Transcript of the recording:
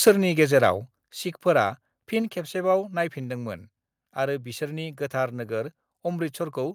बोसोरनि गेजेराव, सिखफोरा फिन खेबसेबाव नांफिनदोंमोन आरो बिसोरनि गोथार नोगोर अमृतसरखौ